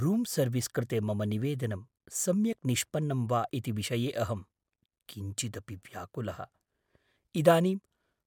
room service कृते मम निवेदनं सम्यक् निष्पन्नम् वा इति विषये अहं किञ्चिदपि व्याकुलः, इदानीं